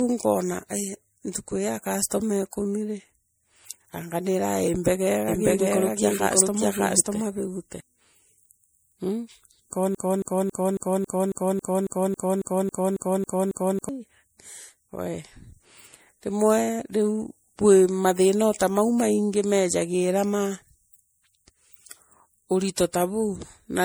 nkona ntuku ii ya customer ikumi ri, anga niirari mbega kiriri e customer bebute mmh Ukona aai we rimwe riu bwi mathira mau maingi meegagira ma unto ta bou na